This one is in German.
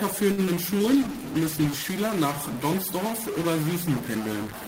weiterführenden Schulen müssen die Schüler nach Donzdorf oder Süßen pendeln.